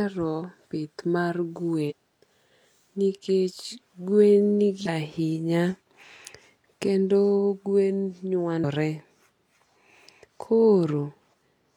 pith mar gwen nikech gwen nigi ahinya. Kendo gwen nywandore. Koro